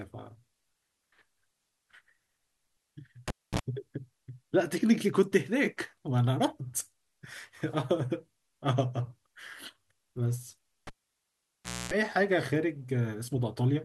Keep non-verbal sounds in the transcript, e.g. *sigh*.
ف لا تكنيكلي كنت هناك وانا رحت *laughs* آه، آه. بس اي حاجه خارج آه، اسمه ده ايطاليا